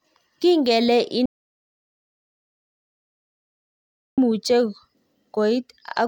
Kinge kele nemuche kuit ak